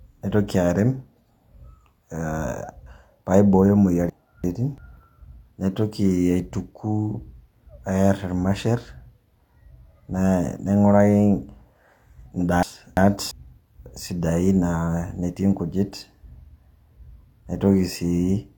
naitoki arem ee paiboyo moyiaritin, naitoki aituku peeear irmanyer, naing'uraki ndaat sidain naa netii nkujit, naitoki sii